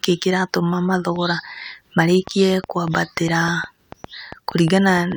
nĩkĩĩ kĩratũma mathogora marĩkie kwambatĩra, kũringana